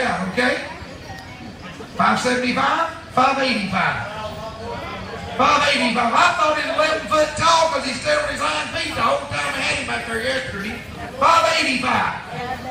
out, okay? 575, 585. 585. I thought he was 11 foot tall because he stood on his hind feet the whole time I had him back there yesterday. 585.